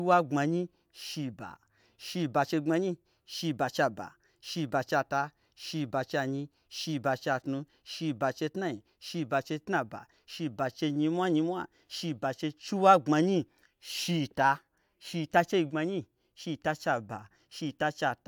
chiwagbmnyi. shiba. Shiba chei gbmanyi. Shiba chei aba. Shiba chei ata. Shiba chei anyi. Shiba chei atnu. Shiba chei tnai. Shiba chei tnaba. Shiba chei nyimwanyimwa. Shiba chei chiwagbmanyi. shi shita. Shita chei gbmanyi. Shita chei aba. Shita chei ata.